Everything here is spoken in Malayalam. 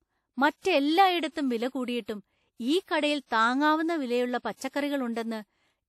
മറ്റെല്ലായിടത്തും വിലകൂടിയിട്ടും ഈ കടയിൽ താങ്ങാവുന്ന വിലയുള്ള പച്ചക്കറികളുണ്ടെന്ന്